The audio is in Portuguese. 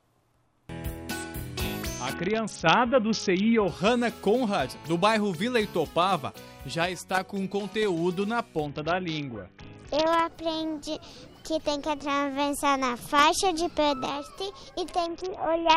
A criançada do CI Johanna Conrad, do bairro Vila Itopava, já está com conteúdo na ponta da língua. Eu aprendi que tem que atravessar na faixa de pedestre e tem que olhar